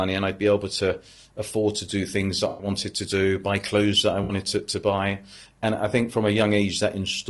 money and I'd be able to afford to do things that wanted to do, buy clothes that I wanted to, to buy. And I think from a young age, that installed